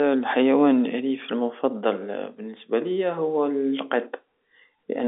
الحيوان الأليف بالنسبة لية هو القط لأن